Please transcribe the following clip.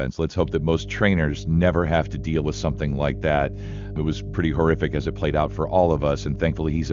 events. Let's hope that most trainers never have to deal with something like that. It was pretty horrific as it played out for all of us, and thankfully he's